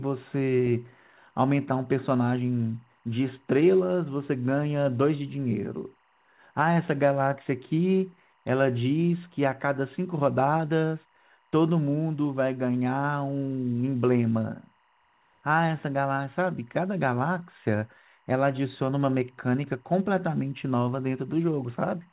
você aumentar um personagem de estrelas, você ganha dois de dinheiro. Ah, essa galáxia aqui, ela diz que a cada cinco rodadas todo mundo vai ganhar um emblema. Ah, essa galáxia, sabe? Cada galáxia, ela adiciona uma mecânica completamente nova dentro do jogo, sabe?